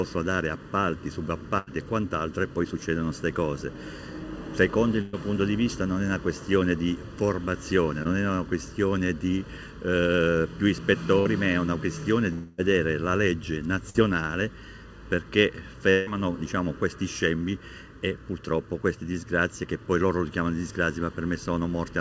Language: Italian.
possono dare appalti, subappalti e quant'altro e poi succedono queste cose. Secondo il mio punto di vista non è una questione di formazione, non è una questione di eh, più ispettori, ma è una questione di rivedere la legge nazionale perché fermano diciamo, questi scembi e purtroppo queste disgrazie che poi loro li chiamano disgrazie ma per me sono morte